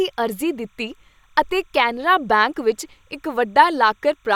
ਅਰਜ਼ੀ ਦਿੱਤੀ ਅਤੇ ਕੇਨਰਾ ਬੈਂਕ ਵਿੱਚ ਇੱਕ ਵੱਡਾ ਲਾਕਰ